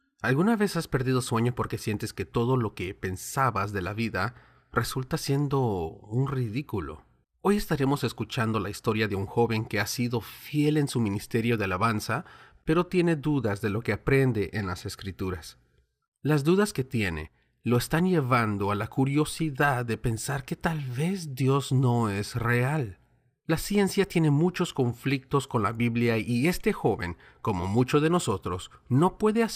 ¿Alguna vez has perdido sueño porque sientes que todo lo que pensabas de la vida resulta siendo un ridículo? Hoy estaremos escuchando la historia de un joven que ha sido fiel en su ministerio de alabanza, pero tiene dudas de lo que aprende en las escrituras. Las dudas que tiene lo están llevando a la curiosidad de pensar que tal vez Dios no es real. La ciencia tiene muchos conflictos con la Biblia y este joven, como muchos de nosotros, no puede